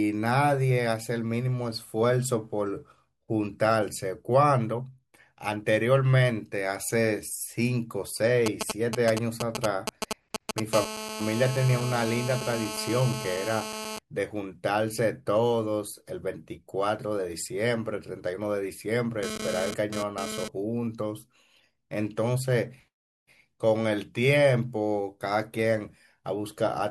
nadie hace el mínimo esfuerzo por juntarse, cuando anteriormente, hace cinco, seis, siete años atrás, mi fa- familia tenía una linda tradición que era de juntarse todos el 24 de diciembre, el 31 de diciembre, esperar el cañonazo juntos. Entonces, con el tiempo, cada quien ha, busca, ha,